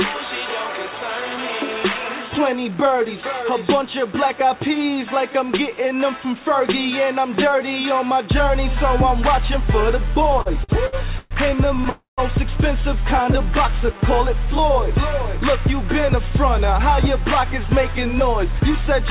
plenty birdies. A bunch of black eyed peas, like I'm getting them from Fergie. And I'm dirty on my journey, so I'm watching for the boys. In the most expensive kind of boxer, call it Floyd. Look, you been a fronter, how your block is making noise. You said